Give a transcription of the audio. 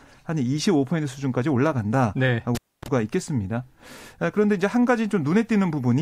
한 25% 수준까지 올라간다 라 네. 하고 수가 있겠습니다. 아, 그런데 이제 한 가지 좀 눈에 띄는 부분이